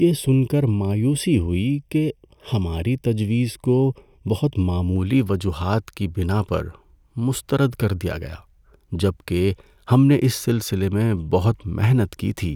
یہ سن کر مایوسی ہوئی کہ ہماری تجویز کو بہت معمولی وجوہات کی بناء پر مسترد کر دیا گیا جبکہ ہم نے اس سلسلے میں بہت محنت کی تھی۔